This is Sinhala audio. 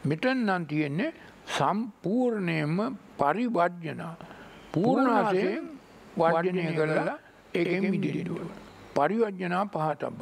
මෙතන් නම් තියෙන්නේ සම්පූර්ණයම පරිවජ්ජනා. පූර්ණ වසයෙන් වර්ජනය කරලා ඒකෙන් මිදෙන්ඩුවන. පරිවර්ජනා පහතබා